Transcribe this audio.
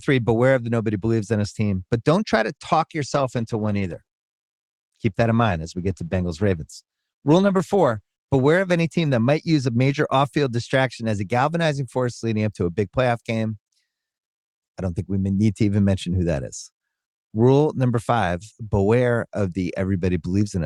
three beware of the nobody believes in us team, but don't try to talk yourself into one either. Keep that in mind as we get to Bengals Ravens. Rule number four beware of any team that might use a major off field distraction as a galvanizing force leading up to a big playoff game. I don't think we need to even mention who that is. Rule number five beware of the everybody believes in